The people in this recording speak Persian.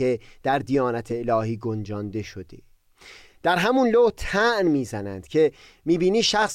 که در دیانت الهی گنجانده شده در همون لو تن میزنند که میبینی شخصی